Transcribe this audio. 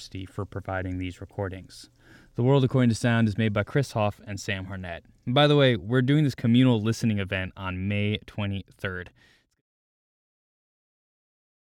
for providing these recordings. The World According to Sound is made by Chris Hoff and Sam Harnett. And by the way, we're doing this communal listening event on May 23rd. It's going to be online, and people from around the